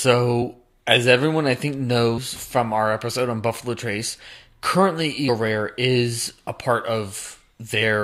So, as everyone I think knows from our episode on Buffalo Trace, currently Eagle Rare is a part of their